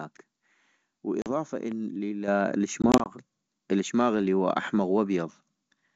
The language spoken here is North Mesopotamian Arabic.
هناك - واضافة إلى الشماغ ، الشماغ الي هو احمغ وأبيض